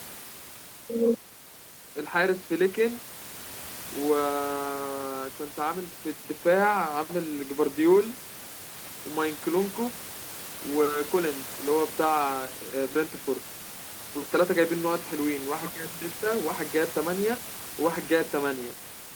الحارس فليكن وكنت عامل في الدفاع عامل جفارديول وماينكلونكو وكولينز اللي هو بتاع آه، برنتفورد والثلاثة جايبين نقط حلوين واحد جايب ستة وواحد جايب تمانية وواحد جايب تمانية